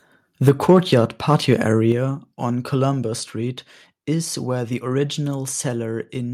The courtyard patio area on Columbus street is where the original Zeller Inn